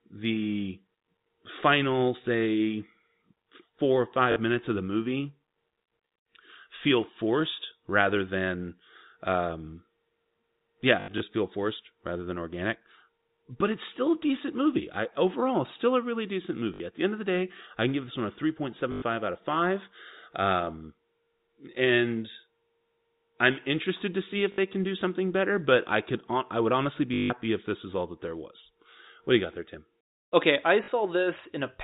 the final, say, four or five minutes of the movie feel forced rather than, um, yeah, just feel forced rather than organic but it's still a decent movie. I overall still a really decent movie. At the end of the day, I can give this one a 3.75 out of 5. Um, and I'm interested to see if they can do something better, but I could I would honestly be happy if this is all that there was. What do you got there, Tim? Okay, I saw this in a